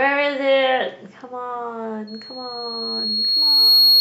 where is it come on come on come on